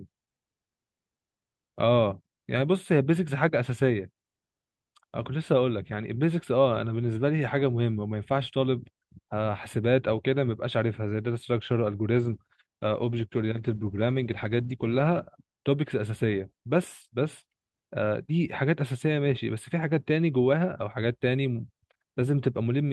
اه يعني بص هي بيزكس حاجة أساسية أنا كنت لسه أقول لك يعني البيزكس أه أنا بالنسبة لي هي حاجة مهمة وما ينفعش طالب آه، حاسبات أو كده ما يبقاش عارفها زي داتا ستراكشر ألجوريزم أوبجكت أورينتد بروجرامينج الحاجات دي كلها توبكس أساسية بس بس آه، دي حاجات أساسية ماشي بس في حاجات تاني جواها أو حاجات تاني م- لازم تبقى ملم